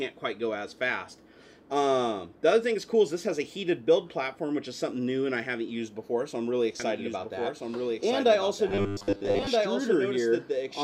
can't quite go as fast. Um, the other thing that's cool is this has a heated build platform, which is something new and I haven't used before, so I'm really excited about that. And I also noticed that the extruder here on